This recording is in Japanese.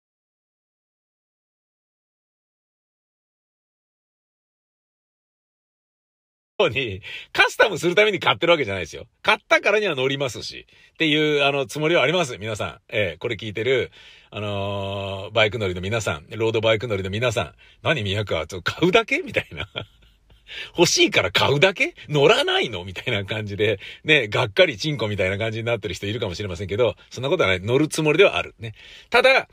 ね。うにカスタムするために買ってるわけじゃないですよ。買ったからには乗りますし、っていう、あの、つもりはあります。皆さん。えー、これ聞いてる、あのー、バイク乗りの皆さん、ロードバイク乗りの皆さん、何宮川と買うだけみたいな。欲しいから買うだけ乗らないのみたいな感じで、ね、がっかりチンコみたいな感じになってる人いるかもしれませんけど、そんなことはない。乗るつもりではある。ね。ただ、